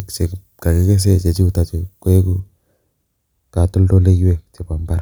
che kakiksesei che chutokchu koeku katoldoleiwek chebo imbaar.